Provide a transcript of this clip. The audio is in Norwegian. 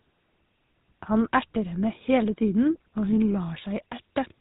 Han erter henne hele tiden og hun lar seg erte.